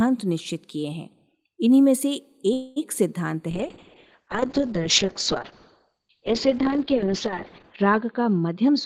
निश्चित किए हैं इन्हीं में से एक सिद्धांत है अद्वदर्शक स्वर इस सिद्धांत के अनुसार राग का मध्यम